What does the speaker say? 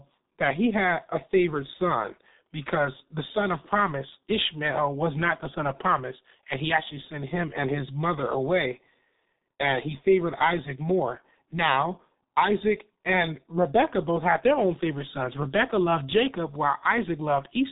that he had a favored son because the son of promise, Ishmael, was not the son of promise, and he actually sent him and his mother away, and he favored Isaac more. Now, Isaac and Rebecca both had their own favorite sons. Rebecca loved Jacob while Isaac loved Esau